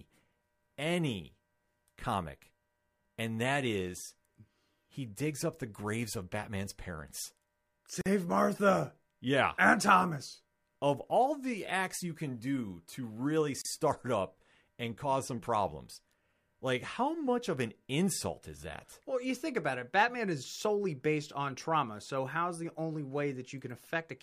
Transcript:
any comic. And that is he digs up the graves of Batman's parents. Save Martha. Yeah. And Thomas of all the acts you can do to really start up and cause some problems, like, how much of an insult is that? Well, you think about it. Batman is solely based on trauma. So, how's the only way that you can affect a